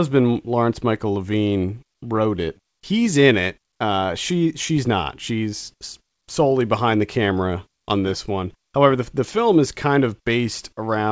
husband Lawrence Michael Levine wrote it. He's in it. Uh, she she's not. She's solely behind the camera on this one. However, the the film is kind of based